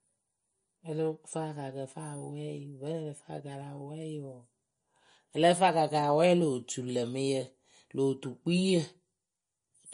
ǝ lǝ́ǝ fɨ akaakǝ awɛɛ lö otulǝmɩyǝ lö otukpiiyǝ